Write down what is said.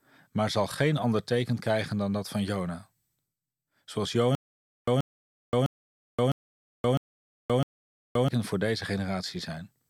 maar zal geen ander teken krijgen dan dat van Jona. Zoals Jona teken voor deze generatie zijn.